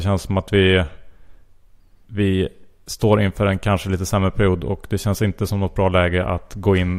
känns som att vi, vi står inför en kanske lite sämre period och det känns inte som något bra läge att gå in